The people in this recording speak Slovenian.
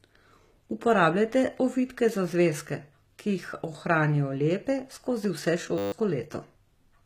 Uporabljajte ovitke za zvezke, ki jih ohranijo lepe skozi vse šolsko leto.